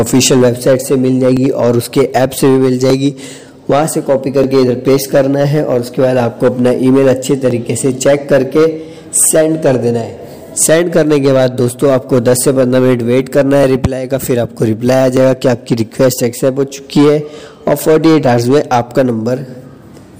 official website से मिल जाएगी और उसके ऐप से भी मिल जाएगी वहाँ से कॉपी करके इधर पेस्ट करना है और उसके बाद आपको अपना ईमेल अच्छे तरीके से चेक करके सेंड कर देना है सेंड करने के बाद दोस्तों आपको 10 से 15 मिनट वेट करना है रिप्लाई का फिर आपको रिप्लाई आ जाएगा कि आपकी रिक्वेस्ट एक्सेप्ट हो चुकी है और 48 आवर्स में आपका नंबर